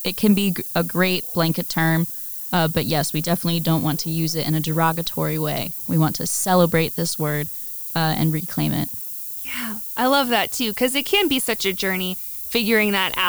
it can be a great blanket term. Uh, but yes, we definitely don't want to use it in a derogatory way. We want to celebrate this word uh, and reclaim it. Yeah, I love that too, because it can be such a journey figuring that out.